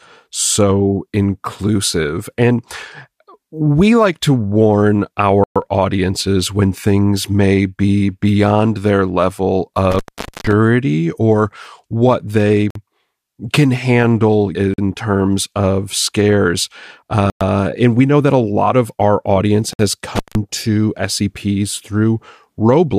so inclusive and we like to warn our audiences when things may be beyond their level of maturity or what they can handle in terms of scares. Uh, and we know that a lot of our audience has come to SCPs through